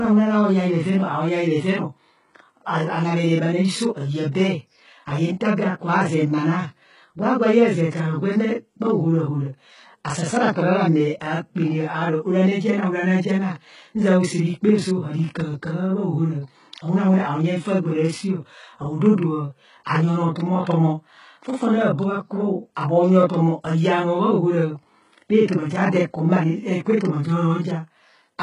awunawune ara ayai bhoveo aoyai bhheven o anamere bhanoo aisoo aaya bee ayen nta bee akybha zee gwa gwo ayeng gwenne bhaohora hora asasarathem ara mee aakpene aro orani ejenaa arani ejenaa nzia aosaa rikpaso hari kahakaha bhaohora awunawune aanyeng faa gwo ra shii aododoa anyi onro tum otom, fofone abo bhakubuo bho nyi otom aayaa noo bhaohora bhaetoma ja ado ekumani